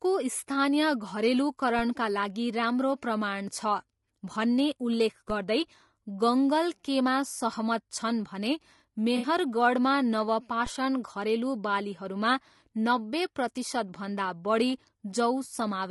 स्थानीय घरेलुकरणका लागि राम्रो प्रमाण छ,'' भन्ने उल्लेख गर्दै गङ्गल केमा सहमत छन् भने ''मेहरगढमा नवपाषाण घरेलु बालीहरूमा नब्बे प्रतिसतभन्दा बढी जौ समावेश